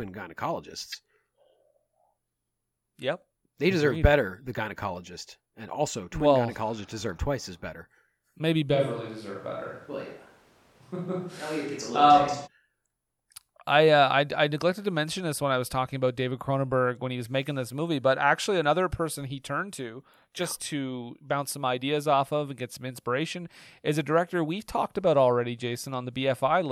gynecologists. Yep. They deserve better, the gynecologist. And also, twin well, gynecologists deserve twice as better. Maybe Beverly deserved better. Well, yeah. Elliot gets a little um, taste. I, uh, I, I neglected to mention this when I was talking about David Cronenberg when he was making this movie, but actually another person he turned to just to bounce some ideas off of and get some inspiration is a director we've talked about already, Jason, on the BFI